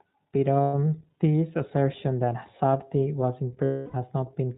Pironti's assertion that Sarti was in prison has not been